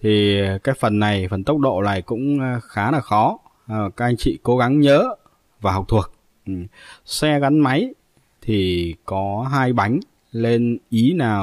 thì cái phần này, phần tốc độ này cũng ờ, khá là khó. Ờ, các anh chị cố gắng nhớ và học thuộc ừ. xe gắn máy thì có hai bánh lên ý nào